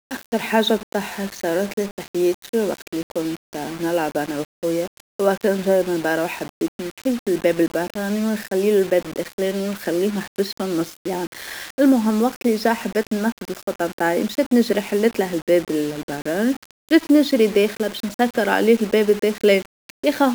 أكثر حاجة تضحك صارت لي في حياتي وقت اللي كنت نلعب انا وخويا، هو كان جاي من بروح حبيت نحل في الباب البراني ونخلي الباب داخلين ونخليه نحبسه للنسيان المهم الوقت اللي جا حبيت ننفذ الخطة نتاعي مشيت نجري حليت له الباب البراني وجات نجري داخلة باش نسكر عليه الباب الداخلى ياخى